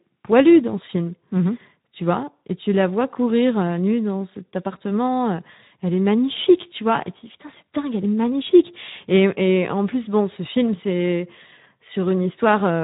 poilue dans ce film. Mmh tu vois Et tu la vois courir nue dans cet appartement. elle est magnifique, tu vois Et tu te dis, putain, c'est dingue, elle est magnifique. Et, et en plus, bon, ce film, c'est sur une histoire euh,